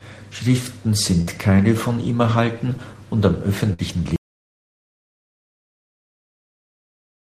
Schriften sind keine von ihm erhalten und am öffentlichen Leben